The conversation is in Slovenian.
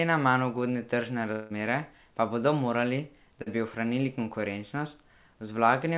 na manj ugodne tržne razmere pa bodo morali, da bi ohranili konkurenčnost, z vlaganjem